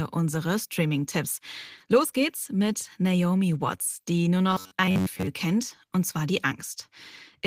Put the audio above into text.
unsere Streaming-Tipps. Los geht's mit Naomi Watts, die nur noch ein Gefühl kennt, und zwar die Angst.